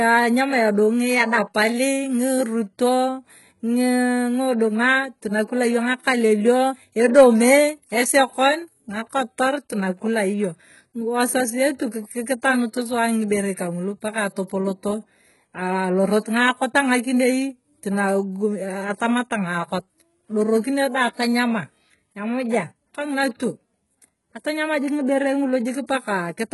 nyama ya dong’i, edapal, ng’iirutio, ngii ng’idong’a tunakula hiyo ng’akalabio, edome, esekon, ng’akoton tunakula hiyo, wazazi wetu kiki tanut suwa angibere kangulo paka atopoloto alorot, ng’akot ang’akinei atamata ng’akot, idorokinio dai atanyama emuja, kongina tu, tanyama ng’iberei ng’ulu paka